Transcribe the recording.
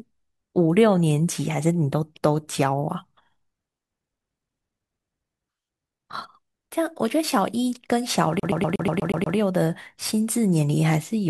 五六年级，还是你都都教啊？这样，我觉得小一跟小六的心智年龄还是有